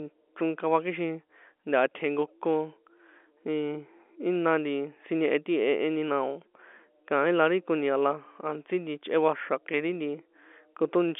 chronka va kixin ntaha itjen nko ko ii jína siñehe ti jeheni, na o̱ kaín la ri koni̱a̱ la antsi nti ichꞌe va ixra̱ ke ri kotónchi